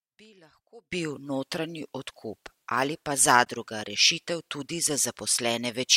Bi lahko bil notranji odkup ali pa zadruga rešitev tudi za zaposlene